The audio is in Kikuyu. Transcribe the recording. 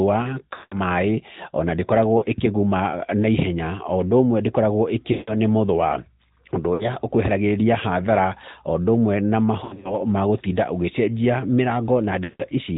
riũa maĩ ona ndĩkoragwo ĩkĩguma naihenya, o ũndũ ũmwe ndĩkoragwo ĩkĩrĩo nĩ mũthũa, ũndũ ũkwehagĩrĩria hathara o ũndũ ũmwe na mahũthĩro ma gũtinda ũgĩcenjia mĩrango na ndirica ici,